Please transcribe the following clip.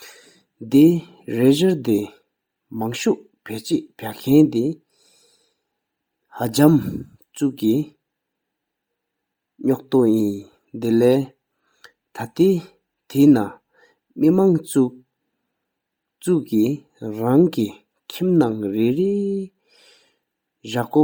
དེ་ལེ་ཐའ་ཏེ་ཐེ་ན་མེ་མང་ཤུ་ཀེ་རང་ཀེ་ཁིམ་ན་རེ་རེ་ཇ་ཀོ་ནག་ཅ་ཀེ་ཐོངས་སུ།